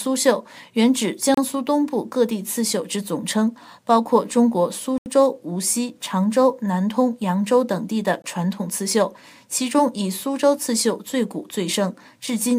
苏绣，原指江苏东部各地刺绣之总称，包括中国苏州、无锡、常州、南通、扬州等地的传统刺绣，其中以苏州刺绣最古最盛，至今